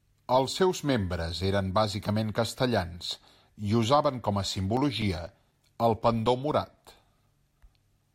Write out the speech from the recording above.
Els seus membres eren bàsicament castellans i usaven com a simbologia el pendó morat.